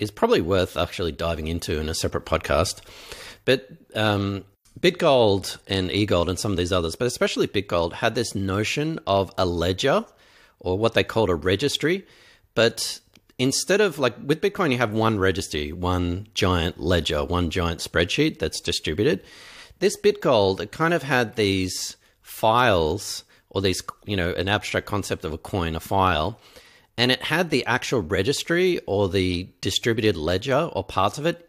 Is probably worth actually diving into in a separate podcast. But um, Bitgold and eGold and some of these others, but especially Bitgold, had this notion of a ledger or what they called a registry. But instead of like with Bitcoin, you have one registry, one giant ledger, one giant spreadsheet that's distributed. This Bitgold, it kind of had these files or these, you know, an abstract concept of a coin, a file, and it had the actual registry or the distributed ledger or parts of it